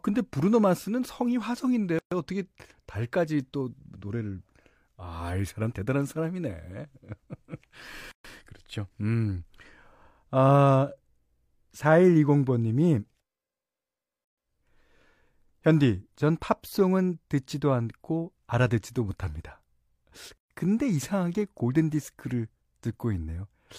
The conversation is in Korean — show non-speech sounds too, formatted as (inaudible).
근데 브루노 마스는 성이 화성인데 어떻게 달까지 또 노래를 아, 이 사람 대단한 사람이네. (laughs) 그렇죠. 음. 아, 4120번님이 현디, 전 팝송은 듣지도 않고 알아듣지도 못합니다. 근데 이상하게 골든 디스크를 듣고 있네요.